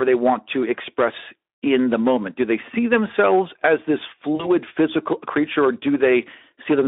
they want to express in the moment do they see themselves as this fluid physical creature or do they see